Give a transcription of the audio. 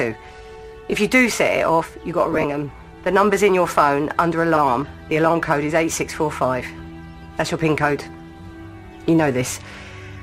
If you do set it off, you've got to ring them. The number's in your phone under alarm. The alarm code is 8645. That's your PIN code. You know this.